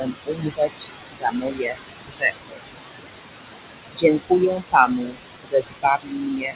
umrzeć za moje grzechy. Dziękuję Panu, że zbawił mnie